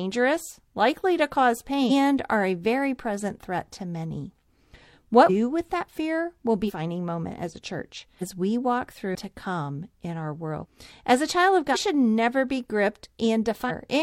dangerous, likely to cause pain, and are a very present threat to many. What do with that fear will be defining moment as a church as we walk through to come in our world. As a child of should never be gripped and defined fear. In